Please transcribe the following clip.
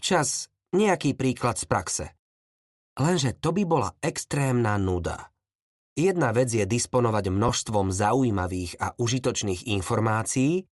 občas nejaký príklad z praxe. Lenže to by bola extrémna nuda. Jedna vec je disponovať množstvom zaujímavých a užitočných informácií